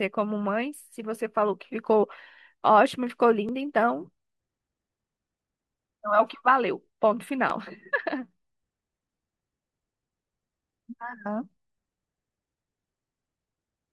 como mãe, se você falou que ficou ótimo, ficou lindo, então. Não é o que valeu. Ponto final. Aham,